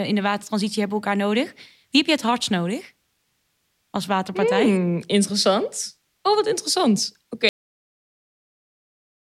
in de watertransitie hebben elkaar nodig. Wie heb je het hardst nodig als waterpartij? Hmm, interessant. Oh, wat interessant. Oké,